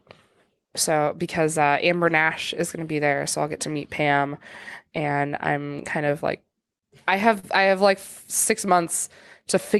so because uh, Amber Nash is gonna be there, so I'll get to meet Pam, and I'm kind of like, I have I have like f- six months to figure